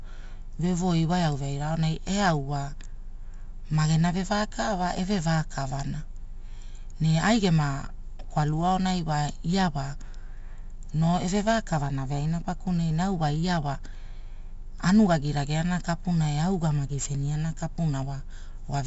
Vevoi wae au veaina aonai eau wa, magena evevea kavana, Ne ai gema, kwalu aonai wa ia wa, noo eve veakava veaina pakunai ne au wa ia, wa anugaginagea ana kapouna e augamagi veniana kapuna wa, wave